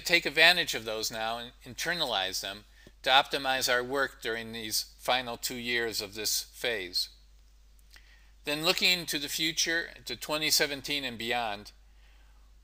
take advantage of those now and internalize them to optimize our work during these final two years of this phase. Then looking to the future, to 2017 and beyond,